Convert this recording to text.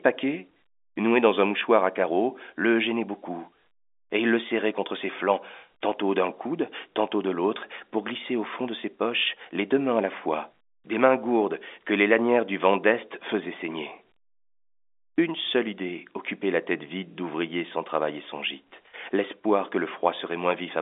paquet, noué dans un mouchoir à carreaux, le gênait beaucoup, et il le serrait contre ses flancs, tantôt d'un coude, tantôt de l'autre, pour glisser au fond de ses poches les deux mains à la fois, des mains gourdes que les lanières du vent d'Est faisaient saigner. Une seule idée occupait la tête vide d'ouvrier sans travail et sans gîte, l'espoir que le froid serait moins vif